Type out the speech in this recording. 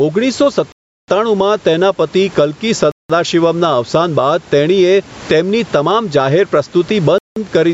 ઓગણીસો સત્તાણુંમાં તેના પતિ કલ્કી સદાશિવમના અવસાન બાદ તેણીએ તેમની તમામ જાહેર પ્રસ્તુતિ બંધ કરી